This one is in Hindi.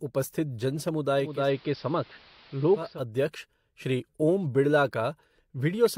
उपस्थित जन समुदाय के समक्ष लोक सभा अध्यक्ष श्री ओम बिड़ला का वीडियो